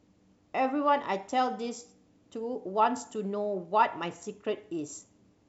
everyone I tell this to wants to know what my secret is